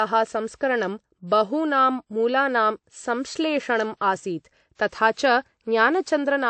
संस्करणं बहूनां मूलानां संश्लेषणम् आसीत् तथा च ज्ञानचन्द्र